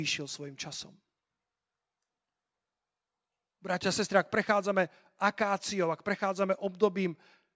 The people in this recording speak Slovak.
povýšil svojim časom. Bratia, sestry, ak prechádzame akáciou, ak prechádzame obdobím